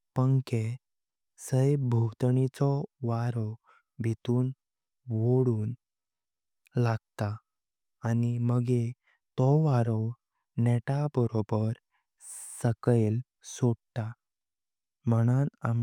पंके सायभोव्ताणिचो वारॊ भीतुन व्हडुंग लागतां आणी मागे तो वारॊ नेता बरोबर सकाळ सॊडता, म्हणां